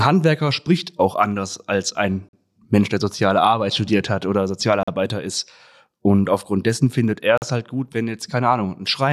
Handwerker spricht auch anders als ein Mensch, der soziale Arbeit studiert hat oder Sozialarbeiter ist. Und aufgrund dessen findet er es halt gut, wenn jetzt, keine Ahnung, ein Schreiner